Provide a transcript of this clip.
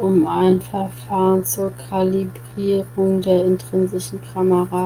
um ein Verfahren zur Kalibrierung der intrinsischen